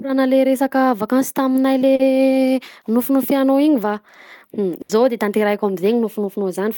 nikorana le resaka vakansy taminah le nofinofianao iny va? Zao de tanterahiko am'zegny nofinofinao zany